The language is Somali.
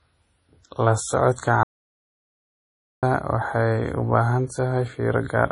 La socodka waxay u baahan tahay fiiro gaar